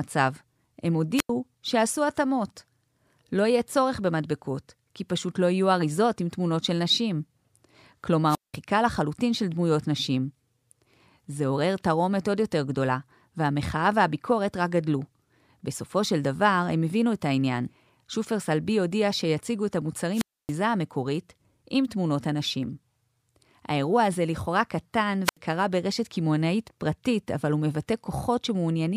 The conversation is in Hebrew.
המצב. הם הודיעו שעשו התאמות. לא יהיה צורך במדבקות, כי פשוט לא יהיו אריזות עם תמונות של נשים. כלומר, מחיקה לחלוטין של דמויות נשים. זה עורר תרעומת עוד יותר גדולה, והמחאה והביקורת רק גדלו. בסופו של דבר, הם הבינו את העניין. שופרסל בי הודיע שיציגו את המוצרים באריזה המקורית עם תמונות הנשים. האירוע הזה לכאורה קטן וקרה ברשת קמעונאית פרטית, אבל הוא מבטא כוחות שמעוניינים